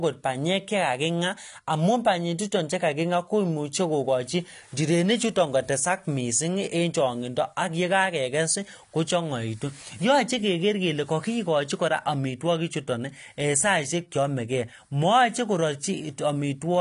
akot panyek chekaking'a amu panyechuton chekaking'a komuchei kokochin njirenichuton kotesak mising' eng' chong'indo ak yekakekes kochong'oitu yochei keker kora kole kakikochi omitwokik chuton eng' saishek cheyomegei mayochei kororchi omitwokik